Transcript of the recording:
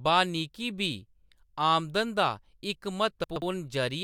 वानिकी बी आमदन दा इक म्हत्तवपूर्ण जरीया